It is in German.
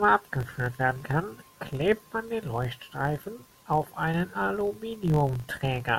abgeführt werden kann, klebt man den Leuchtstreifen auf einen Aluminiumträger.